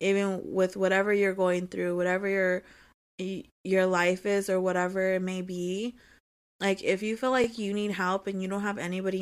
even with whatever you're going through, whatever your your life is or whatever it may be. Like, if you feel like you need help and you don't have anybody